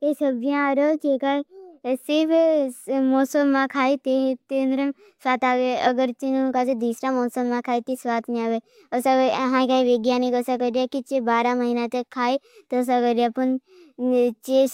ये सब्जियां रोज सिर्फ मौसममा खाय। तीन दिन बाद अगर दूसरा मौसम मा खाय स्वाद नही आवे। असा काई वैज्ञानिक से कहि करिया की बारह महीना तक खाए तसे करे। अपन यह चीज